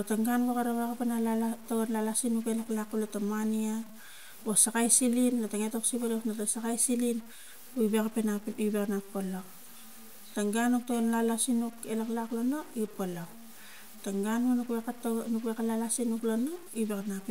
tang gun kara wa pana gun alak to lalak sinuk lo ta lak lo ta mani ia wo sakai siling ia toksi wanapa sakai siling a wek panap iwa nap o palak tang gun no tang inang lo sinuk lak lo nu polok tang nuk wokatong weka lala sinuk lo nu i wekanap